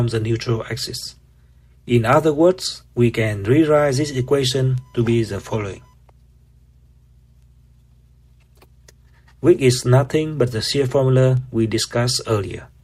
the neutral axis. In other words, we can rewrite this equation to be the following. which is nothing but the shear formula we discussed earlier.